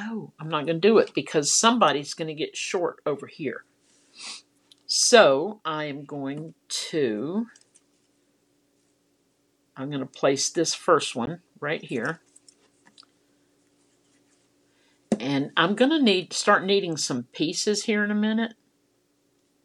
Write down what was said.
no, I'm not going to do it because somebody's going to get short over here. So I am going to, I'm going to place this first one right here. And I'm going to need start needing some pieces here in a minute.